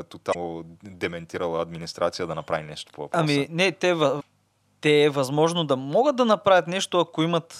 тотално дементирала администрация да направи нещо по въпроса? Ами, не, те, те е възможно да могат да направят нещо, ако имат,